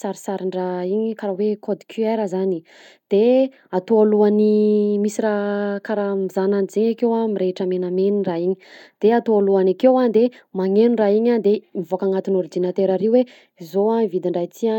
sarisarin-draha igny karaha hoe code QR zany, de atao alohan'ny misy raha karaha mizaha ananjy zaigny akeo a mirehitra menamena raha igny, de atao alohany akeo a de magneno raha igny a de mivoaka agnatin'ny ordinatera ary hoe: zao a vidin'raha ity a